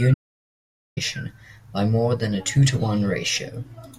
union representation by more than a two-to-one ratio.